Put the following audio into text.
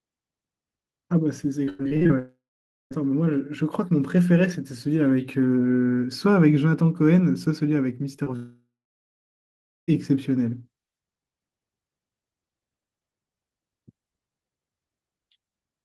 Ah, bah, c'est c'est grave grillé, ouais. attends, mais moi, je, je crois que mon préféré, c'était celui avec. euh, soit avec Jonathan Cohen, soit celui avec Mister V. exceptionnels.